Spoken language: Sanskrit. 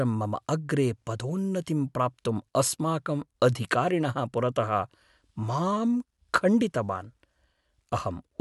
मम अग्रे पदोन्नतिं प्राप्तुम् अस्माकम् अधिकारिणः पुरतः मां खण्डितवान् अहम्